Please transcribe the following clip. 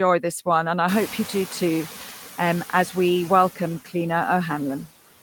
enjoy this one. And I hope you do too um, as we welcome Cliona O'Hanlon.